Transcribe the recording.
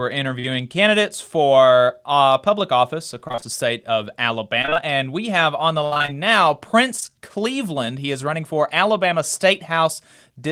we're interviewing candidates for uh, public office across the state of Alabama. And we have on the line now Prince Cleveland. He is running for Alabama State House